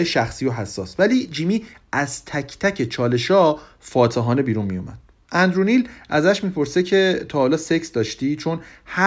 شخصی و حساس ولی جیمی از تک تک چالشا فاتحانه بیرون میومد اندرونیل ازش میپرسه که تا حالا سکس داشتی چون هر